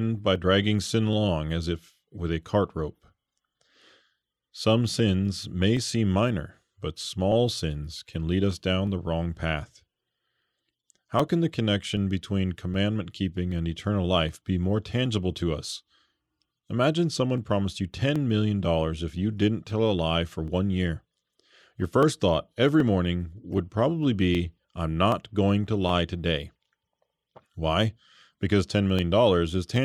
end by dragging sin along as if with a cart rope. Some sins may seem minor, but small sins can lead us down the wrong path. How can the connection between commandment keeping and eternal life be more tangible to us? Imagine someone promised you $10 million if you didn't tell a lie for one year. Your first thought every morning would probably be, I'm not going to lie today. Why? Because $10 million is